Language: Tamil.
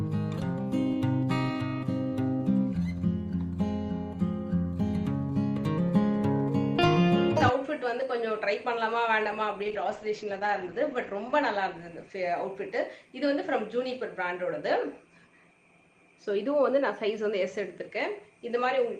ட்ரை பண்ணலாமா வேண்டாமா அப்படின்ற ஆசிலேஷனில் தான் இருந்தது பட் ரொம்ப நல்லா இருந்தது அவுட்ஃபிட்டு இது வந்து ஃப்ரம் ஜூனிபர் பிராண்டோடது ஸோ இதுவும் வந்து நான் சைஸ் வந்து எஸ் எடுத்திருக்கேன் இந்த மாதிரி உங்களுக்கு